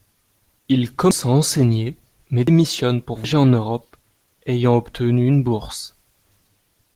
Il commence à enseigner mais démissionne pour voyager en Europe, ayant obtenu une bourse.